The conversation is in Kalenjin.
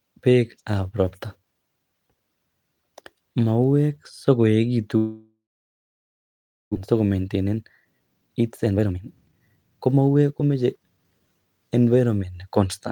peek ap ropta, mauek sikoechikitu sikomaintainen it's environment, ko mauek komachei environment ne constant,